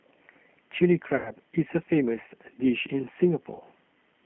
Chilli Crab is a famous a dish in Singapore